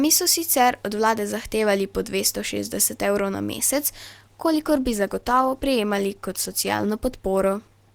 so sicer od vlade zahtevali po dvesto šestdeset evrov na mesec, kolikor bi zagotovo prejemali kot socialno podporo.